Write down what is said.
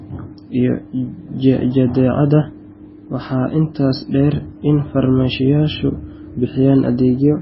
iyo jadeecada. Waxaa intaas dheer in farmashiyeyaashu bixiyaan